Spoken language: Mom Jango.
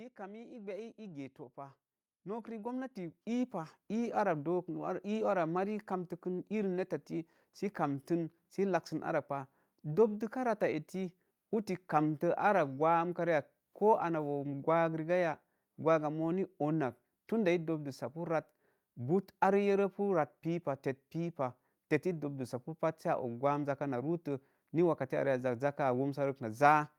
ii kami bəyi ii gee topa, nok riik gomnati ii pal ii arra mari kamtukən irrin nehetti sə kamtin sə ləksən awak pah, dobtuka rat ehi uti kamtə arra gwam ka riak koo muna wom gwam rigaya, gwaga mook ni oonat tunda ii dobdusa pu rat, but ar yerepu rat pipa tet pipah, te ii dobdusapu pat sə a og jaka na rutə, ni wakatə riak rəak zakə womsarək na zə